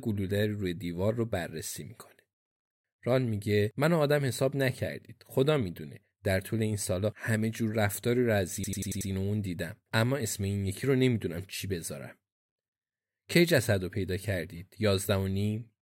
گلوله روی دیوار رو بررسی میکنه. ران میگه منو آدم حساب نکردید. خدا میدونه در طول این سالا همه جور رفتاری رو از این و اون دیدم اما اسم این یکی رو نمیدونم چی بذارم. کی جسد رو پیدا کردید؟ یازده و نیم؟